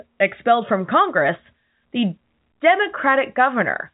expelled from Congress, the Democratic governor